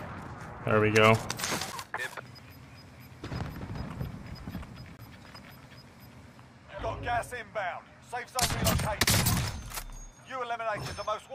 There we go. Got gas inbound. Safe zone relocated. You eliminated the most